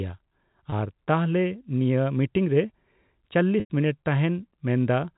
ᱟᱨ ᱛᱟᱞᱦᱮ ᱱᱤᱭᱟᱹ ᱢᱤᱴᱤᱝ ᱨᱮ ᱪᱚᱞᱞᱤᱥ ᱢᱤᱱᱤᱴ ᱛᱟᱦᱮᱱ ᱢᱮᱱᱫᱟᱢ